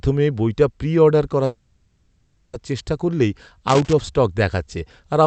মাধ্যমে বইটা pre order করার চেষ্টা করলেই আউট অফ স্টক দেখাচ্ছে আর